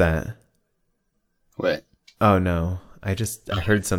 that? What? Oh no. I just I heard